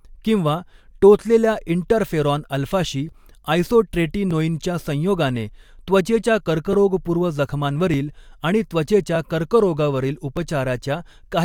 किंवा टोचलेल्या इन्टरफेराॅन अल्फाशी आयसोट्रेटिनोइनच्या संयोगाने त्वचेच्या कर्करोगपूर्व जखमांवरील आणि त्वचेच्या कर्करोगावरील उपचाराच्या काही